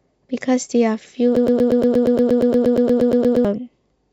because they are few system